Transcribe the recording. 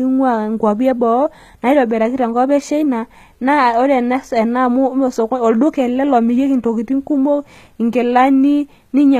naing''uaa inkuapi eboo. naitobiraki tenkop e china. naa ore ena amu olduka ele omirieki intokitin kumok, inkilani, ninyiang'unyieki